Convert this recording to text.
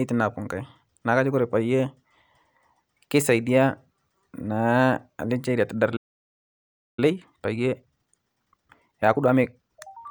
netii napuo nkae nako Kore payie keisadia naa ale lcheriat darlei payie aku duake